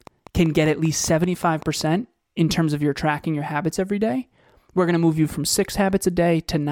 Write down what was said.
can get at least 75% in terms of your tracking your habits every day, we're going to move you from six habits a day to nine